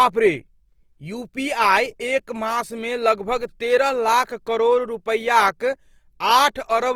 बाप रे! यूपीआई एक मासमे लगभग तेरह लाख करोड़ रुपयाक आठ अरब